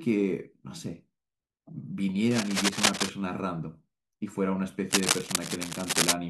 que, no sé, vinieran y viese una persona random y fuera una especie de persona que le encante el anime